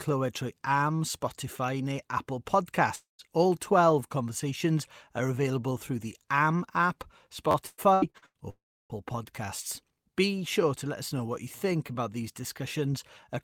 clywed trwy AM, Spotify neu Apple Podcasts. All 12 conversations are available through the AM app, Spotify or Apple Podcasts. Be sure to let us know what you think about these discussions